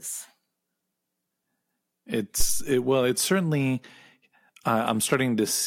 it's it, well, it's certainly. Uh, I'm starting to see